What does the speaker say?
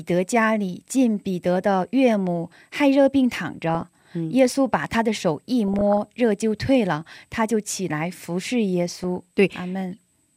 得家里，见彼得的岳母害热病躺着。耶稣把他的手一摸，热就退了，他就起来服侍耶稣。对，阿门，